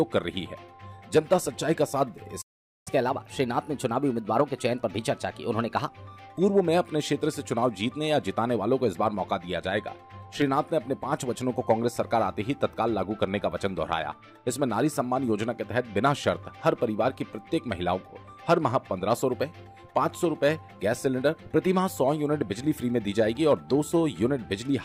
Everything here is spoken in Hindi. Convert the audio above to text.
कर रही है जनता सच्चाई का साथ दे इसके अलावा श्री नाथ ने चुनावी उम्मीदवारों के चयन पर भी चर्चा की उन्होंने कहा पूर्व में अपने क्षेत्र से चुनाव जीतने या जिताने वालों को इस बार मौका दिया जाएगा श्री नाथ ने अपने पांच वचनों को कांग्रेस सरकार आते ही तत्काल लागू करने का वचन दोहराया इसमें नारी सम्मान योजना के तहत बिना शर्त हर परिवार की प्रत्येक महिलाओं को हर माह पंद्रह सौ रूपए पाँच सौ रूपए गैस सिलेंडर प्रति माह सौ यूनिट बिजली फ्री में दी जाएगी और दो सौ यूनिट बिजली